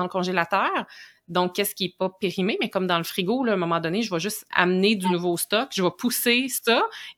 le congélateur, donc qu'est-ce qui n'est pas périmé, mais comme dans le frigo, à un moment donné, je vais juste amener du nouveau stock, je vais pousser ça,